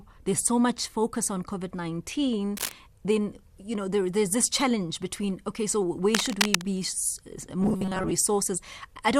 there's so much focus on COVID 19 then you know there, there's this challenge between okay so where should we be moving our resources i don't